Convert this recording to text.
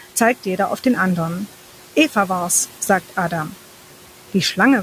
zeigt jeder auf den anderen. Eva war's, sagt Adam. Die Schlange